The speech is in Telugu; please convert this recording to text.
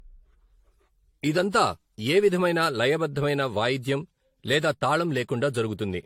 ఇదంతా ఏ విధమైన లయబద్ధమైన వాయిద్యం లేదా తాళం లేకుండా జరుగుతుంది.